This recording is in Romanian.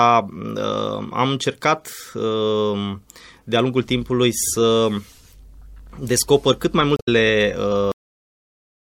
ta, am încercat de-a lungul timpului să descoper cât mai multe modele uh,